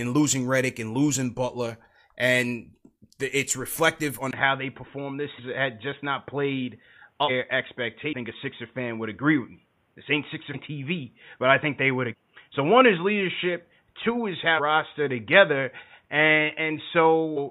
in losing Redick and losing Butler. And it's reflective on how they performed this had just not played up their expectations. think a Sixer fan would agree with me. This ain't Sixer TV, but I think they would So, one is leadership, two is how roster together. And, and so, know,